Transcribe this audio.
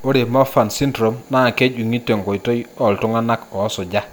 Ore Marfan syndrome naa kejunguni tenkoitoi oltunganak osuja.